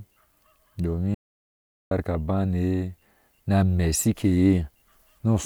domin nasar ka bane ye na nesuk iye nu oshu